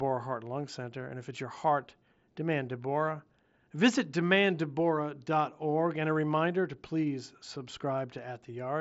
Deborah Heart and Lung Center, and if it's your heart, demand Deborah. Visit demanddeborah.org and a reminder to please subscribe to At the Yard